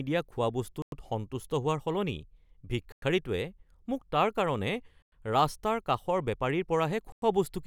দিয়া খোৱাবস্তুত সন্তুষ্ট হোৱাৰ সলনি ভিক্ষাৰীটোৱে মোক তাৰ কাৰণে ৰাস্তাৰ কাষৰ বেপাৰীৰ পৰাহে খোৱাবস্তু